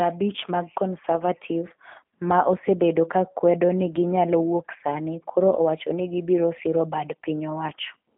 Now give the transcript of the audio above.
abich mag Conservative ma osebedo kakwedo ni ginyalo wuoksani koro owacho ni gibiro siro bad piny owacho